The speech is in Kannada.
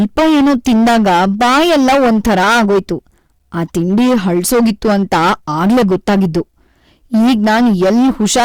ಏನೋ ತಿಂದಾಗ ಬಾಯೆಲ್ಲ ಒಂಥರಾ ಆಗೋಯ್ತು, ಆ ತಿಂಡಿ ಹಳ್ಸೋಗಿತ್ತು ಅಂತ ಆಗ್ಲೇ ಗೊತ್ತಾಗಿದ್ದು, ಈಗ್ ನಾನ್‌ ಎಲ್ಲ್ ಹುಷಾರ್‌